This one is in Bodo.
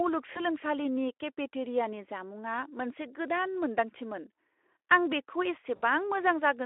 मुलुगसोलोंसालिनि केफेटेरियानि जामुंआ मोनसे गोदान मोनदांथिमोन। आं बेखौ एसेबां मोजां जागोन